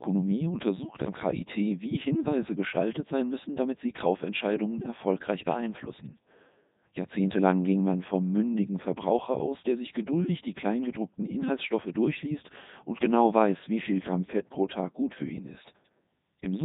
Ökonomie untersucht am KIT, wie Hinweise gestaltet sein müssen, damit sie Kaufentscheidungen erfolgreich beeinflussen. Jahrzehntelang ging man vom mündigen Verbraucher aus, der sich geduldig die kleingedruckten Inhaltsstoffe durchliest und genau weiß, wie viel Gramm Fett pro Tag gut für ihn ist. Im